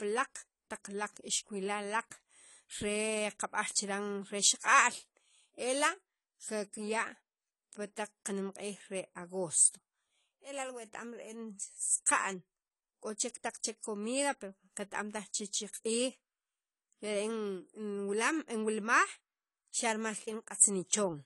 pi laq ixkuwilan laq re kab'aj chiran re xaq'a'l ela' qe qaya' pi taq nemq'ij re agosto ela' wet- am saqa'n k'o taq chek comida qet- am taj chech q'iij ere'en inwalam inwilmaj xa' rimal rik'in qatz nichon